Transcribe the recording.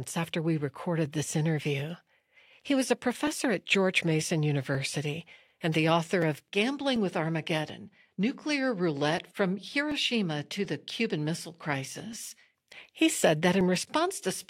after we recorded this interview. He was a professor at George Mason University and the author of Gambling with Armageddon Nuclear Roulette from Hiroshima to the Cuban Missile Crisis. He said that in response to